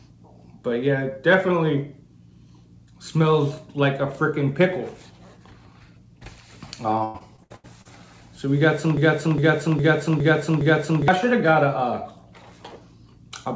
But yeah, definitely Smells like a freaking pickle. Um, so we got some I should have got a, a, uh, a